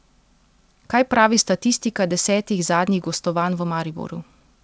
Kaj pravi statistika desetih zadnjih gostovanj v Mariboru?